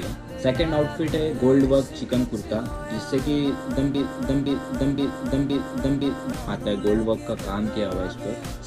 किया second outfit है gold work chikan kurta जिससे कि एकदम आता है गोल्ड वर्क का काम किया हुआ है इस पर